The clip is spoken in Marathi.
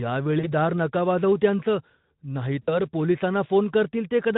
या वेळी दार नका वाजवू त्यांचं. नाहीतर पोलिसांना फोन करतील ते